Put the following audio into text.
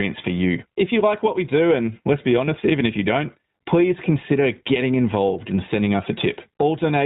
for you. If you like what we do, and let's be honest, even if you don't, please consider getting involved and sending us a tip. All